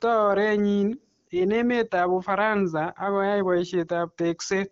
oret nyii eng emet ap Ufaransa agoyai paisiet ap tekset